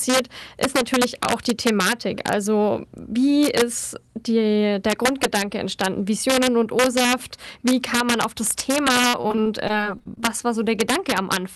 interessiert, ist natürlich auch die Thematik. Also wie ist die, der Grundgedanke entstanden? Visionen und o wie kam man auf das Thema und äh, was war so der Gedanke am Anfang?